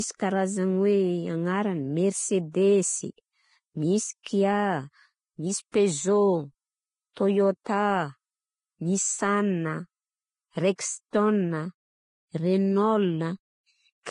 misy karazagny hoe agnarany: Mersedesy, misy Kia, misy Peugeot, Toyota, Nissan, Rexton, Renault,